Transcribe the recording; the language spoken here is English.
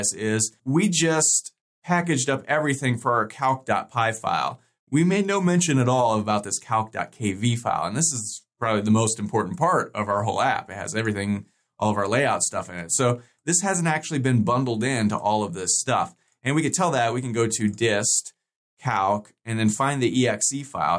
is we just packaged up everything for our calc.py file. We made no mention at all about this calc.kv file. And this is probably the most important part of our whole app. It has everything all of our layout stuff in it. So this hasn't actually been bundled into all of this stuff. And we could tell that we can go to dist calc and then find the exe file.